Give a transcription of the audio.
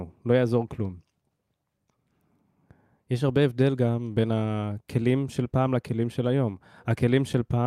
לא יעזור כלום. יש הרבה הבדל גם בין הכלים של פעם לכלים של היום. הכלים של פעם